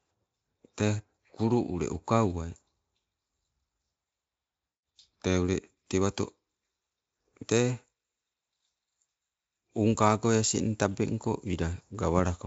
te kulu ule uka uwai. Tee ule tewato, tee ungkagoi asing tabengko wila gawalako.